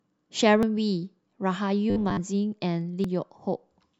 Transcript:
Sharon Wee Rahayu Mahzam and Yew Hock